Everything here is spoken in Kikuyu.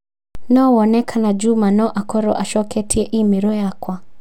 no wone kana Juma no a korũo acoketie i-mīrū yakwa